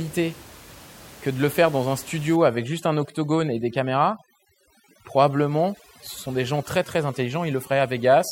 qualité que de le faire dans un studio avec juste un octogone et des caméras, probablement, ce sont des gens très très intelligents, ils le feraient à Vegas,